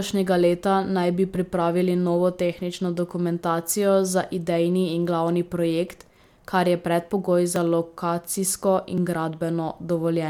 letošnjega leta naj bi pripravili novo tehnično dokumentacijo za idejni in glavni projekt, kar je predpogoj za lokacijsko in gradbeno dovoljenje.